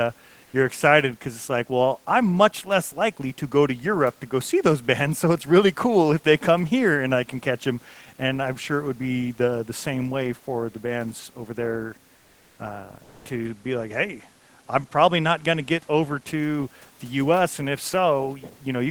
You're excited because it's like, well, I'm much less likely to go to Europe to go see those bands, so it's really cool if they come here and I can catch them. And I'm sure it would be the the same way for the bands over there uh, to be like, hey, I'm probably not going to get over to the U.S. And if so, you know, you